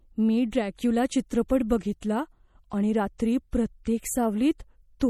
मी Dracula चित्रपट बघितला आणि रात्री प्रत्येक सावलीत